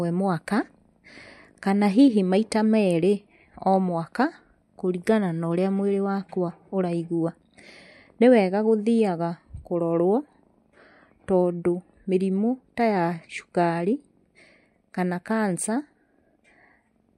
mwaka, kana hihi maita merĩ o mwaka kũringana na ũrĩa mwĩrĩ wakwa ũraigua. Nĩwega gũthiaga kũrorwo tondũ mĩrimũ ta ya cukari kana cancer,